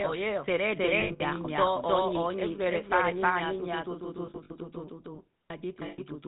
oyeo re de nyenyea, odoo onyi evurere saa nyenyeo tutututututu ji tututu